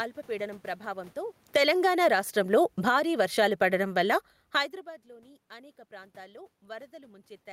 అల్ప పీడనం ప్రభావంతో తెలంగాణ రాష్ట్రంలో భారీ వర్షాలు పడటం వల్ల హైదరాబాద్ లోని అనేక ప్రాంతాల్లో వరదలు ముంచెత్తాయి.